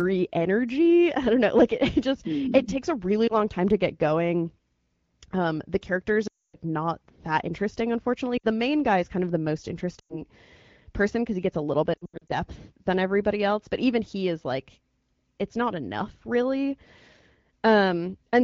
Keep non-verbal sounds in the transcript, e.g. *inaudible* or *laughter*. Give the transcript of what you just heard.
eerie energy. *laughs* I don't know. Like it, it just, hmm. it takes a really long time to get going. Um, the characters like not that interesting, unfortunately. The main guy is kind of the most interesting person because he gets a little bit more depth than everybody else but even he is like it's not enough really um and